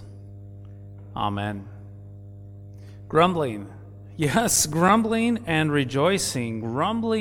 Amen. Grumbling. Yes, grumbling and rejoicing, grumbling,